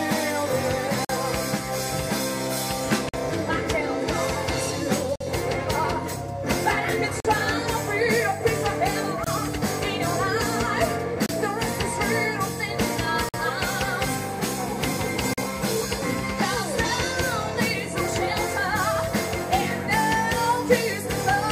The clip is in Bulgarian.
It's time.